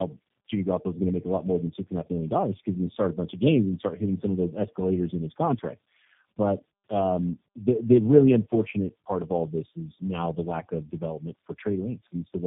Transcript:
Now, Jimmy Garoppolo is going to make a lot more than six and a half million dollars because he can start a bunch of games and start hitting some of those escalators in his contract. But um, the the really unfortunate part of all this is now the lack of development for Trey Lance, and it's the